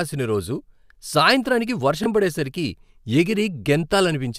కాసిన రోజు సాయంత్రానికి వర్షం పడే సరికి ఎగిరి గెంతాలనిపించింది.